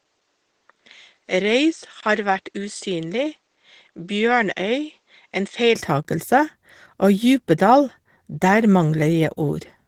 Røys har vært usynlig, Bjørnøy en feiltakelse og Djupedal - der mangler jeg ord.